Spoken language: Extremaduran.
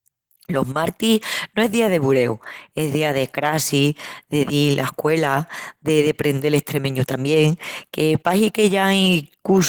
Los martis no es día de bureu, es día de crassi, de dil a escuela, de deprendel estremeñu tamién, que pahi que ya ain cussus